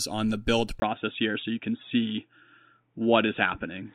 on the build process here. So you can see what is happening